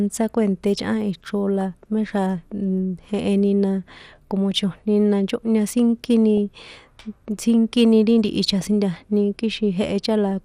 kuènṭé chꞌán ichro la méxra̱ nnn jeheni na como chojni ni na nchŏnhña sínkíni, sínkini ri ntihi chjasintajni kixin jehe chꞌán la